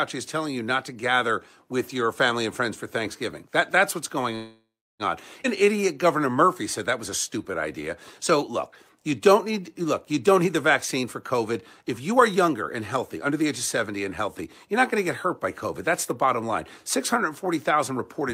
is telling you not to gather with your family and friends for Thanksgiving. That, that's what's going on. idiot Governor Murphy said that was a stupid idea. So look, you don't need, look, you don't need the vaccine for COVID. If you are younger and healthy, under the age of 70 and healthy, you're not going to get hurt by COVID. That's the bottom line. 640,000 reported